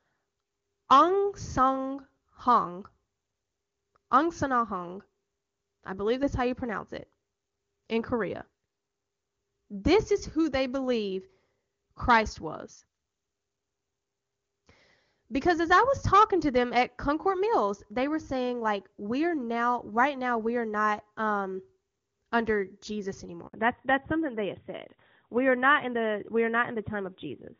Ong Sung Hong. Aung San Hong. I believe that's how you pronounce it. In Korea. This is who they believe Christ was because as I was talking to them at Concord Mills, they were saying like we're now right now we are not um under Jesus anymore. That's that's something they have said. We are not in the we are not in the time of Jesus.